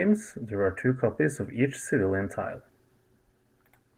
games, there are two copies of each Civilian tile.